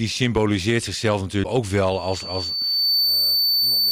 symboliseert zichzelf natuurlijk ook wel als, als iemand met